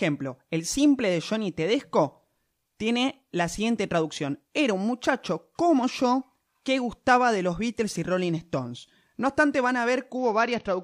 ejemplo, el simple de Johnny Tedesco tiene la siguiente traducción. Era un muchacho como yo que gustaba de los Beatles y Rolling Stones. No obstante, van a ver que hubo varias